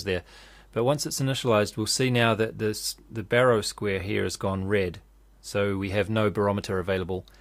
there but once it's initialized, we'll see now that this the baro square here has gone red. So we have no barometer available